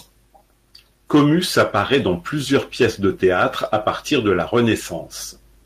Comus apparaît dans plusieurs pièces de théâtre à partir de la Renaissance.